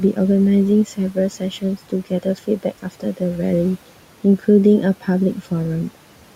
be organising several sessions to gather feedback after the Rally including a public forum